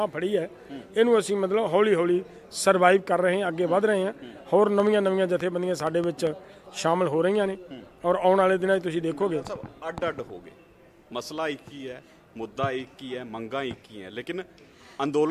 ਬਾਹ ਫੜੀ ਹੈ ਇਹਨੂੰ ਅਸੀਂ ਮਤਲਬ ਹੌਲੀ ਹੌਲੀ ਸਰਵਾਈਵ ਕਰ ਰਹੇ ਹਾਂ ਅੱਗੇ ਵਧ ਰਹੇ ਹਾਂ ਹੋਰ ਨਵੀਆਂ ਨਵੀਆਂ ਜਥੇਬੰਦੀਆਂ ਸਾਡੇ ਵਿੱਚ ਸ਼ਾਮਲ ਹੋ ਰਹੀਆਂ ਨੇ ਔਰ ਆਉਣ ਵਾਲੇ ਦਿਨਾਂ 'ਚ ਤੁਸੀਂ ਦੇਖੋਗੇ ਅੱਡ ਅੱਡ ਹੋ ਗਏ ਮਸਲਾ ਇੱਕ ਹੀ ਹੈ ਮੁੱਦਾ ਇੱਕ ਹੀ ਹੈ ਮੰਗਾਂ ਇੱਕ ਹੀ ਹੈ ਲੇਕਿਨ ਅੰਦੋਲਨ